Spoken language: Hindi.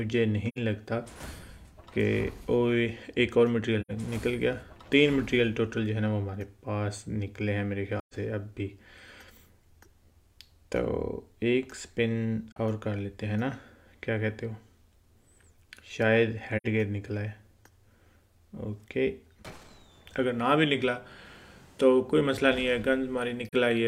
मुझे नहीं लगता कि ओ एक और मटेरियल निकल गया तीन मटेरियल टोटल जो है ना वो हमारे पास निकले हैं मेरे ख्याल से अब भी तो एक स्पिन और कर लेते हैं ना क्या कहते हो शायद हेड गेयर निकला है ओके अगर ना भी निकला तो कोई मसला नहीं है गन हमारी निकल आई